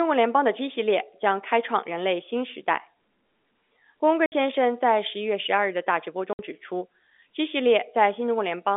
中国联邦的 G 系列将开创人类新时代。郭文贵先生在十一月十二日的大直播中指出。G 系列在新中国联邦